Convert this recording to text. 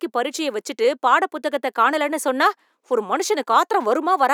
பரீட்சைய வச்சுட்டு பாட புத்தகத்தை காணலன்னு சொன்னா ஒரு மனுஷனுக்கு ஆத்திரம் வருமா